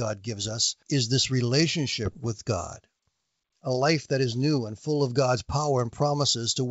God gives us, is this relationship with God, a life that is new and full of God's power and promises to